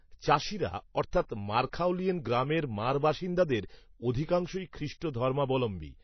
চাষিরা অর্থাত্, মারখাওলিয়েন গ্রামের মার বাসিন্দাদের অধিকাংশই. খ্রিষ্টধর্মাবলম্বী